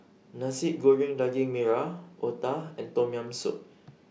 Nasi Goreng Daging Merah Otah and Tom Yam Soup